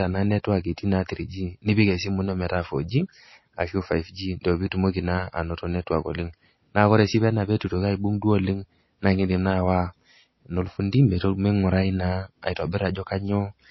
naa network etii 3G nepik naa 4G ashu 5G piitumoki naa ainoto network oleng. Kake ore sii tena peitu eitoki duo aibung oleng, nindim naa aawa enolfundi meing'urai naa aitobir adol ajo kanyoo